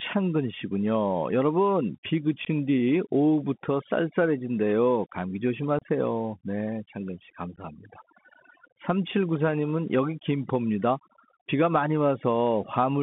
변창근 씨군요. 여러분, 비 그친 뒤 오후부터 쌀쌀해진대요. 감기 조심하세요. 네, 창근 씨 감사합니다. 3794님은 여기 김포입니다. 비가 많이 와서 화물